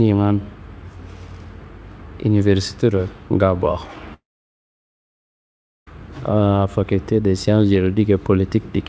taniangan, universitero gaako, aa fakilte de siyans juridik e politik diki